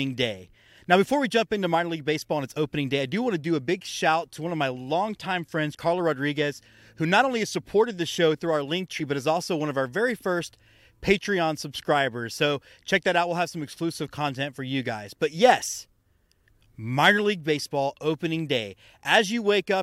day. Now, before we jump into minor league baseball and its opening day, I do want to do a big shout to one of my longtime friends, Carla Rodriguez, who not only has supported the show through our link tree, but is also one of our very first Patreon subscribers. So check that out. We'll have some exclusive content for you guys. But yes, minor league baseball opening day. As you wake up